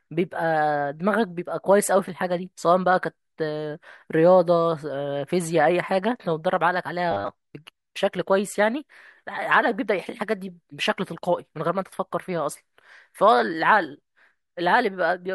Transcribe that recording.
بيبقى دماغك بيبقى كويس قوي في الحاجه دي سواء بقى كانت آه، رياضه آه، فيزياء اي حاجه أنت لو بتدرب عقلك عليها بشكل كويس يعني عقلك بيبدا يحل الحاجات دي بشكل تلقائي من غير ما انت تفكر فيها اصلا فهو العقل العقل بيبقى بيبقى